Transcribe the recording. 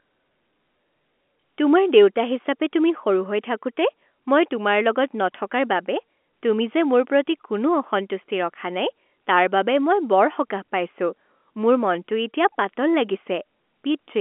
তোমাৰ দেউতা হিচাপে তুমি সৰু হৈ থাকোঁতে মই তোমাৰ লগত নথকাৰ বাবে তুমি যে মোৰ প্ৰতি কোনো অসন্তুষ্টি ৰখা নাই তাৰ বাবে মই বৰ সকাহ পাইছোঁ। মোৰ মনটো এতিয়া পাতল লাগিছে। পিতৃ